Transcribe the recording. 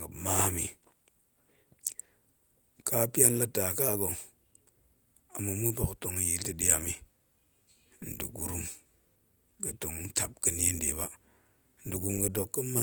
muop maam i, ka pian la ta ka ga̱ a ma̱ muop hok tong yol ta̱ diami nda̱ gurum ga̱ tong tap ga̱ ga̱nie